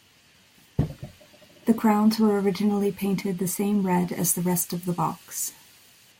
The crowns were originally painted the same red as the rest of the box.